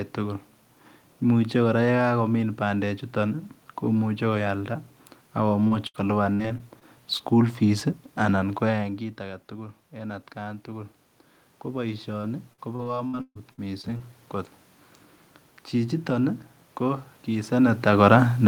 tugul, imuuchei kora ye kagomiin pandeek chutoon ii komuchei koyalda akomuuch koyaen kit age tugul ko boisioni kobaa kamanuut Missing koot , chichitoon ii ko [sanator] kora